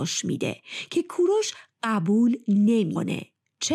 میده که کوروش قبول نمیکنه چه